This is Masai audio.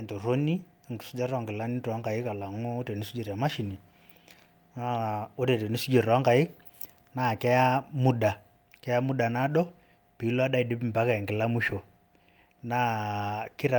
entorroni enkisujata onkilani tonkaik alang'u tenisuji te mashini, naa ore tenisujie tonkaik, naa keya muda. Keya muda naado, pilo ade aidip mpaka enkila musho. Naa